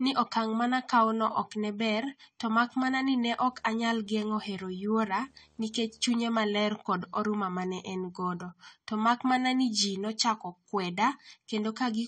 ni okang' manakaono okneber to makmana ni neok anyal geng'o hero yuora nikech chunye maler kod oruma mane engodo, to makmana ni ji nochako kweda kendo